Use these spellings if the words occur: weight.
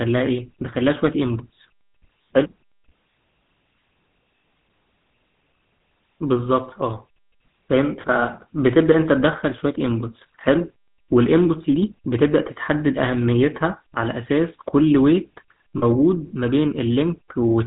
داخلها إيه داخلها شوية إنبوتس حلو بالظبط اه فاهم فبتبدأ انت تدخل شوية انبوتس حلو والانبوتس دي بتبدأ تتحدد أهميتها على أساس كل ويت موجود ما بين اللينك والتانية